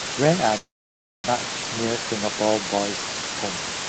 what are landmarks near Singapore Boys' Home